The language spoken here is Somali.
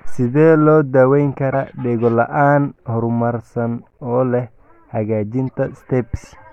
Sidee loo daweyn karaa dhego la'aan, horumarsan oo leh hagaajinta stapes?